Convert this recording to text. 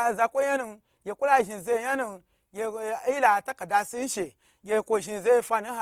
zakwoyi yan nu kwo la zhni za ye yan nu gye yila ta karda si nshe gye kwo zhni za ye fan n